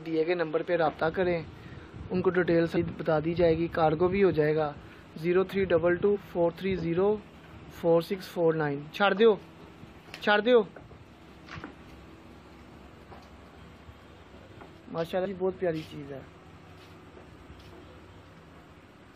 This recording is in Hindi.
दिए गए नंबर पे रबता करें उनको डिटेल सारी बता दी जाएगी कार्गो भी हो जाएगा zero three double two four three zero four six four nine छाड़ दो छाड़ दो माशाल्लाह जी बहुत प्यारी चीज़ है